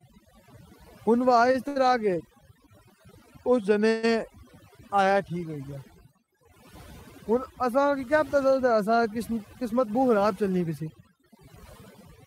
ہن ہوا اِس طرح کہ اُس جنے آیا ٹھیک ہوئی گیا, ہن اساں کی کے پتہ کہ اساں نی قسمت بوں خراب چلنی پی سی۔